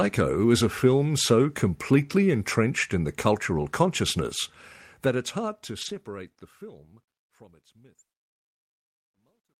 Psycho is a film so completely entrenched in the cultural consciousness that it's hard to separate the film from its myth. Multiple